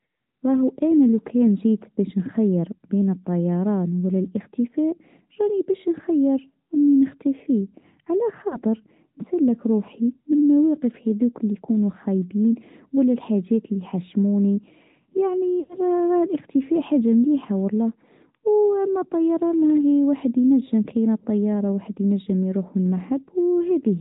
ما هو أنا لو كان جيت باش نخير بين الطيران ولا الإختفاء يعني باش نخير إني نختفي على خاطر نسلك روحي من مواقف هاذوك لي يكونوا خايبين ولا الحاجات لي يحشموني يعني راه الإختفاء حاجة مليحة والله وأما الطيارة واحد ينجم كينا الطيارة واحد ينجمروحوا لمحب و هذى